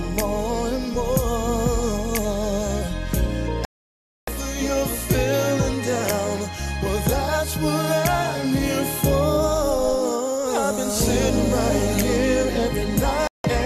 more and more. been right here every night